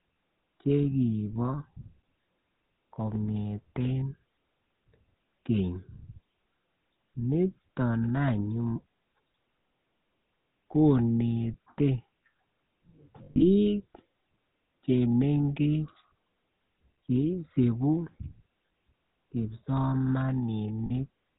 chekibo kongeten Keny. Niton any kinete bik chemengech chekisibi kipsomaninik